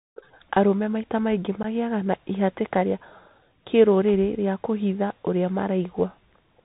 Arũme maita maingĩ magĩaga na ihatĩka rĩa kĩrũrĩrĩ rĩa kũhitha ũrĩa maraigua,